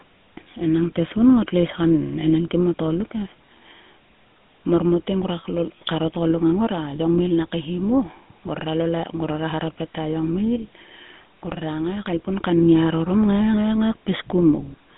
Enang tesgun ngotlo is kmenenkim o tgoluk e. Mor mote karo tgoluk ngang ngor. A yong meil nak keihi mo. Ngrora harapet a yongmeil. Ngrora ngai kaelpun ka nngiar orom ngai ngai pis ku mou